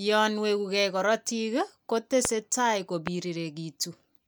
Yon weguu gee karatik, ko tese tai kobiriregitu